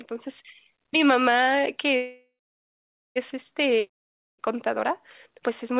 Entonces, mi mamá, que es este, contadora, pues es muy